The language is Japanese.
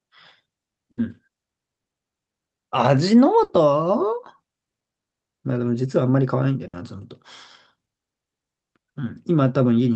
うん。味の素まあでも実はあんまり買わないんだよな、味の素。うん。今多分家に